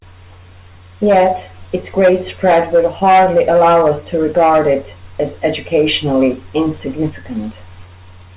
Yet its great spread will hardly allow us to regard it as educationally insignificant.